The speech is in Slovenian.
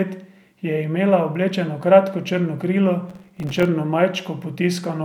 let, je imela oblečeno kratko črno krilo in črno majčko, potiskano